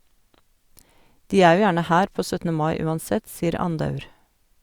De er jo gjerne her på 17. mai uansett, sier Andaur.